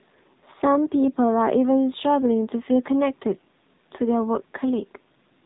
some people are even struggling to feel connected to their work colleagues